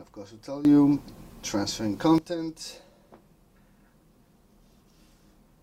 of course will tell you transferring content